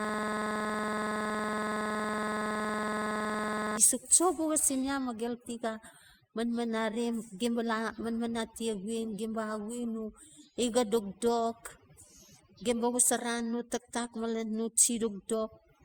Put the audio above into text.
suk cho buxa sin ya ma gelu ti xa manman are, gem ba la manman atia xuen gen ba axui no ixa dokdok gem ba xosora no taktak malen no chi dokdok.